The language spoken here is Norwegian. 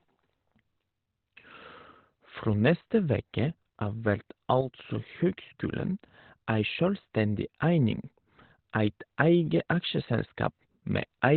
Frå neste veke av vert altså høgskulen ei sjølvstendig eining, eit eige aksjeselskap med